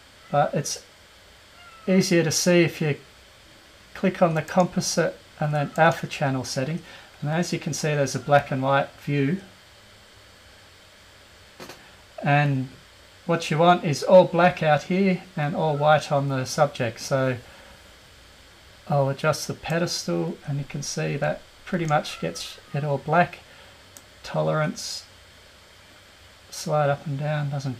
But it's easier to see if you click on the composite and then alpha channel setting. And as you can see there's a black and white view and what you want is all black out here and all white on the subject so I'll adjust the pedestal and you can see that pretty much gets it all black tolerance slide up and down doesn't